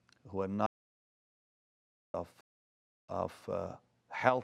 who had not of, of uh, health